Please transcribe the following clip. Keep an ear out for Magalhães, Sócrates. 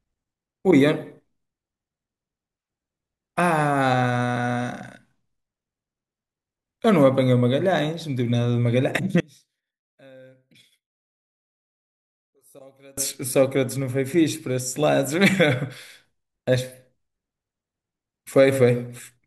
Ui, eu... Ah, eu não apanhei o Magalhães, não tive nada de Magalhães. Ah, o Sócrates, o Sócrates não foi fixe para esses lados. meu. Acho que foi, foi.